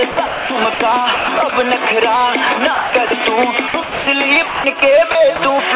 सा का अब नखरा ना कर तू बिजली बन के बे तू